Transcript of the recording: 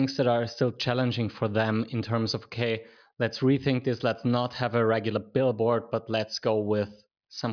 that are still challenging for them in terms of, okay, let's rethink this, let's not have a regular billboard, but let's go with some